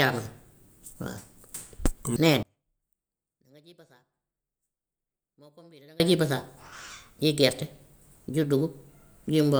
yaram la waa. Neene ji basaab ji gerte, ji dugub, ji mboq,